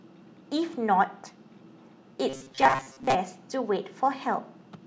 if not it's just best to wait for help